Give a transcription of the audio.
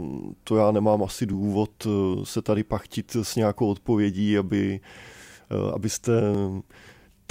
ehm, to já nemám asi důvod eh, se tady pachtit s nějakou odpovědí, aby, eh, abyste